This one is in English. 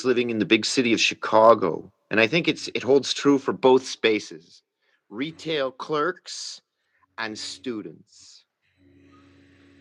living in the big city of Chicago, and I think it's it holds true for both spaces: retail clerks and students.